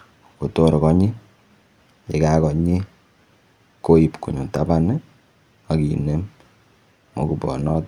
kotor konyi yekakonyi koip konyo taban akinem mapuko noton